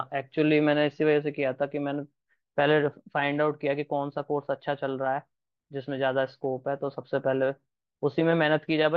actually मैंने इसी वजह से किया था कि मैंने पहले फाइंड आउट किया कि कौन सा कोर्स अच्छा चल रहा है जिसमें ज़्यादा स्कोप है तो सबसे पहले उसी में मेहनत की जाए भाई